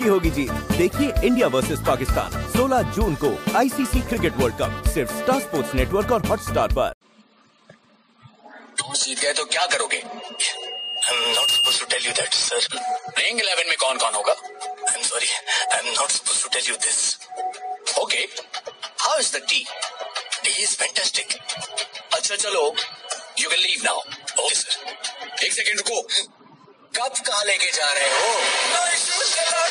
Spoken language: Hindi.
होगी जीत देखिए इंडिया वर्सेस पाकिस्तान 16 जून को आईसीसी क्रिकेट वर्ल्ड कप सिर्फ स्टार स्पोर्ट्स नेटवर्क और हॉटस्टार पर टॉस जीत गए तो क्या करोगे I am not suppose to tell you that sir playing eleven में कौन कौन होगा I am sorry I am not suppose to tell you this okay how is the tea tea is fantastic अच्छा चलो you can leave now okay sir एक सेकेंड रुको कब कहा लेके जा रहे हो